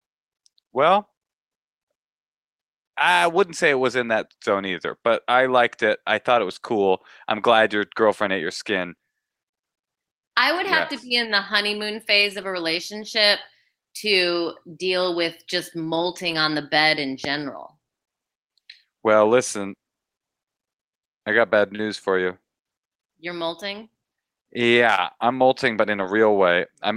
well, I wouldn't say it was in that zone either, but I liked it. I thought it was cool. I'm glad your girlfriend ate your skin. I would have yes. to be in the honeymoon phase of a relationship to deal with just molting on the bed in general. Well, listen, I got bad news for you. You're molting? Yeah, I'm molting, but in a real way. I'm